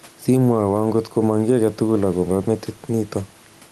Simwowo ngot komong kiy aketugul akobo metit nito